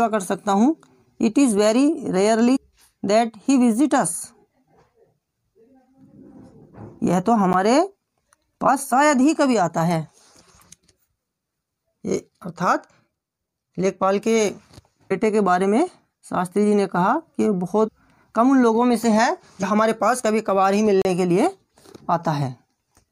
कर सकता हूँ it is very rarely that he visit us यह तो हमारे पास शायद ही कभी आता है ये अर्थात लेखपाल के बेटे के बारे में शास्त्री जी ने कहा कि बहुत कम उन लोगों में से है हमारे पास कभी कभार ही मिलने के लिए आता है